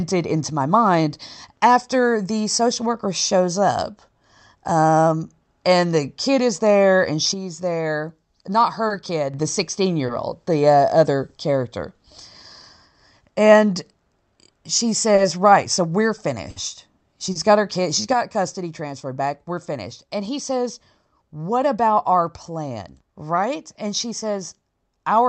into my mind after the social worker shows up. Um, and the kid is there and she's there not her kid, the 16 year old, the uh, other character. And she says, Right, so we're finished. She's got her kid, she's got custody transferred back. We're finished. And he says, What about our plan? Right? And she says, Our plan,